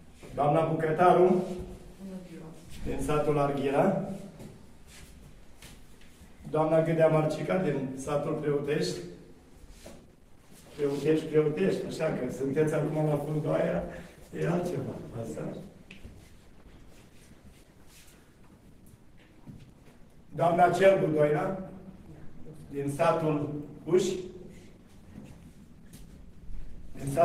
doamna Bucătaru, din satul Arghira, doamna Gâdea Marcica, din satul Preutești, Preutești, Preutești, așa că sunteți acum la fundul aia, E altceva asta. Doamna Cerbu Doina, din satul Cuș, din